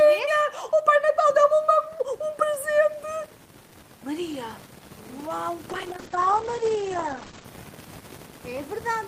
É o Pai Maria! Uau, o Pai Natal, Maria! É verdade,